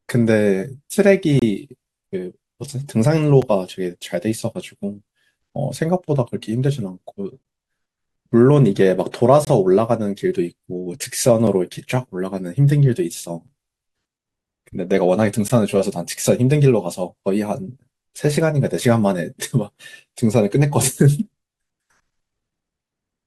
근데 트랙이 그 뭐지? 등산로가 되게 잘 돼 있어가지고 어, 생각보다 그렇게 힘들진 않고 물론 이게 막 돌아서 올라가는 길도 있고 직선으로 이렇게 쫙 올라가는 힘든 길도 있어. 근데 내가 워낙에 등산을 좋아해서 난 직선 힘든 길로 가서 거의 한 3시간인가 4시간 만에 막 등산을 끝냈거든.